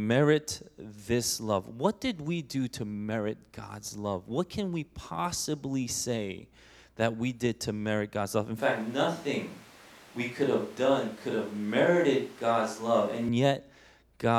merit this love. What did we do to merit God's love? What can we possibly say that we did to merit God's love? In fact, nothing we could have done could have merited God's love, and yet God